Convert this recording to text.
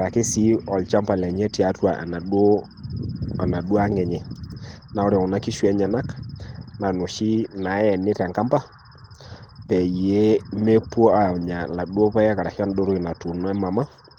ake sii olchamba lenye tiatua enaduo ang' enye, naa ore Kuna kishu enyena naa inoshi naeni te enkampa peyie mepuo aanya laduo paek ashu ende wueji natuuno emama,